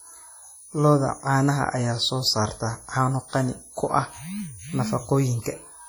Lo'da caanaha ayaa soo saarta caano qani ku ah nafaqooyinka.